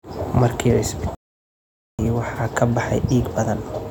Markii cisbitaalka waxa ka baxay dhiig badan.